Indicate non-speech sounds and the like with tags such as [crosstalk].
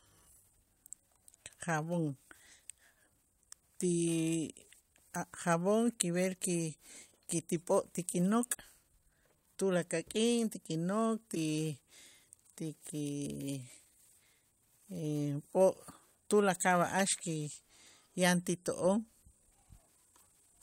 Jabón ti a' jabón kib'el ki- ki ti p'o' ti kinok' tulakal k'in ti kinok' ki ti ki [hesitation] p'o' tulakal b'a'ax ki yan ti to'on.